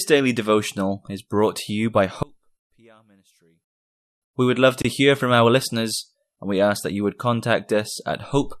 daily devotional is brought to you by Hope PR Ministry. We would love to hear from our listeners, and we ask that you would contact us at